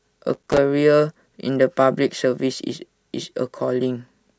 A career in the Public Service is is A calling